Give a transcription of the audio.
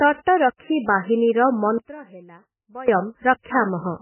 ତଟରକ୍ଷୀ ବାହିନୀର ମନ୍ତ୍ର ହେଲା 'ବୟମ୍ ରକ୍ଷାମଃ' ।